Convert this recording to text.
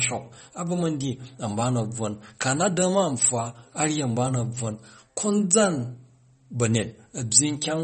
a̱shok a bvo man dyyi anba nu a bvwon, ka nat di a̱na npffa a ryyi a̱mba nu a̱ bvwon konzan ba̱nyet a̱ byyi nkyang